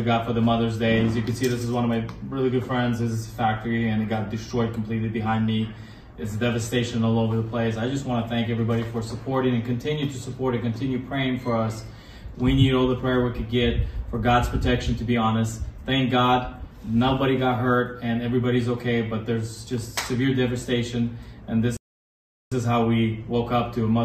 got for the Mother's Day. As you can see, this is one of my really good friends. This is a factory, and it got destroyed completely behind me. It's devastation all over the place. I just want to thank everybody for supporting and continue to support and continue praying for us. We need all the prayer we could get for God's protection, to be honest. Thank God nobody got hurt and everybody's okay, but there's just severe devastation. And this is how we woke up to